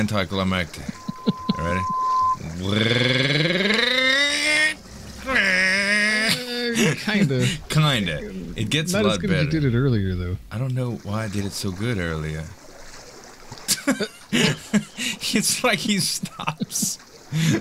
anticlimactic. you ready? Kinda. Kinda. It gets Not a lot as good better. As you did it earlier, though. I don't know why I did it so good earlier. It's like he stops.